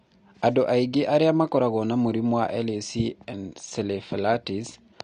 Andũ aingĩ arĩa makoragwo na mũrimũ wa LAC encephalitis